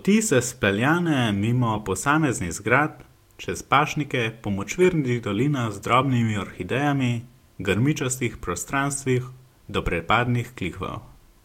se speljane mimo posameznih zgradb, čez pašnike, po močvirnih dolinah z drobnimi orhidejami, grmičastih prostranstvih do prepadnih klifov.